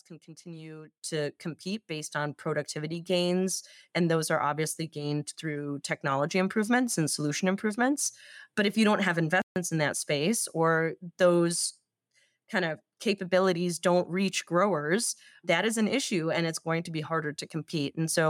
can continue to compete based on productivity gains and those are obviously gained through technology improvements and solution improvements. But if you don't have investments in that space or those kind of capabilities don't reach growers, that is an issue and it's going to be harder to compete. And so